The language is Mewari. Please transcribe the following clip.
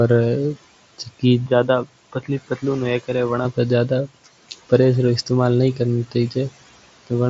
जिकी ज्यादा पतली पटलून हवे वाना पर ज्यादा प्रेस नी फेरनी जोइजै